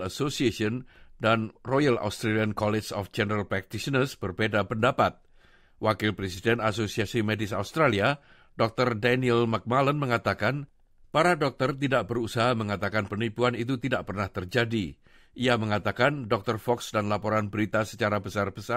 Association dan Royal Australian College of General Practitioners berbeda pendapat. Wakil Presiden Asosiasi Medis Australia, Dr. Daniel McMullen mengatakan, para dokter tidak berusaha mengatakan penipuan itu tidak pernah terjadi. Ia mengatakan Dr. Fox dan laporan berita secara besar-besaran